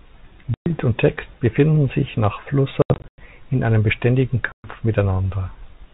Bild und Text befinden sich nach Flusser in einem beständigen Kampf miteinander.